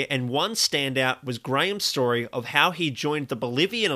and one standout was Graham's story of how he joined the Bolivian